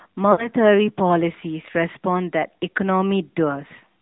monetary policies respond tat economy does